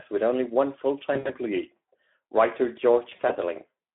with only one full-time employee, writer George Fetherling.